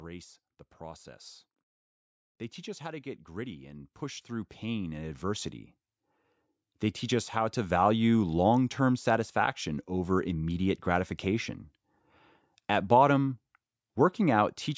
embrace the process. They teach us how to get gritty and push through pain and adversity. They teach us how to value long term satisfaction over immediate gratification. At bottom, working out teaches